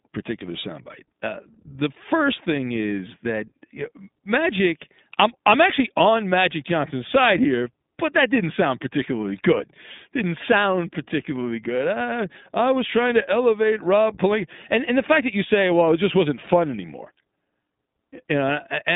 particular soundbite. Uh, the first thing is that you know, Magic, I'm, I'm actually on Magic Johnson's side here, but that didn't sound particularly good. Didn't sound particularly good. I, I was trying to elevate Rob Pelinka, And, and the fact that you say, well, it just wasn't fun anymore. You know,